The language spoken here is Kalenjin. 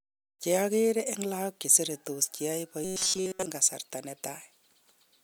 Che angeree en lagok cheseretos che nyae paishonik en kasarta ne taa